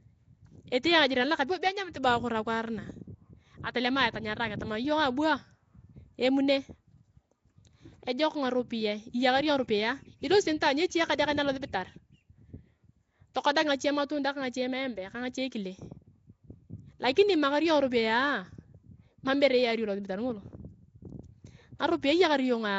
etee ayong ejiran lokang be enyemit bo akoro akwar naa atelem ayong atanyarak atama iyonga bwa emu ne ejok ngaropiyae iyakar iyong ngaropiyae ilosi tani taany eche kadekan alosinitar tokodak ngache matundae ka ngache maembe ka ngache kila lini imakar iyong ngaropiyae mam ibore iyari iyong losibitar ngolo ngaropiyae iyakar iyonga